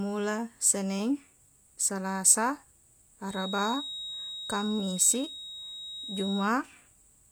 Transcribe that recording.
seneng salasa araba kammisiq jumaq